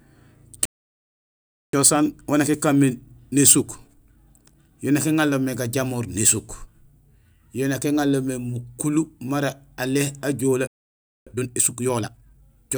Cosaan wan nak ékaan mé nésuk, yo nak éŋanlomé gajamoor nésuk, yo nak éŋanlomé mukulu mara alé ajoola dun ésuk yola,